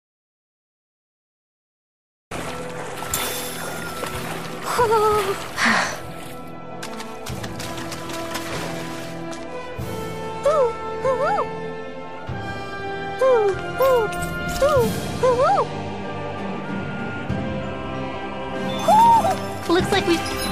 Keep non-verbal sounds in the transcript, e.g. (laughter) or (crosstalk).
(sighs) (sighs) (sighs)